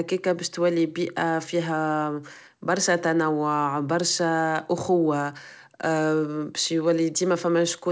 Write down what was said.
هكاك بش تولي بيئة فيها برشا تنوع برشا اخوة بش يولي ديما فما شكون